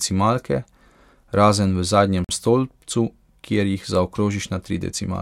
decimalke, razen v zadnjem stolpcu, kjer jih zaokrožiš na tri decimalke.